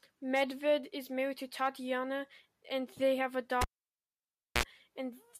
Medved is married to Tatyana, they have a daughter and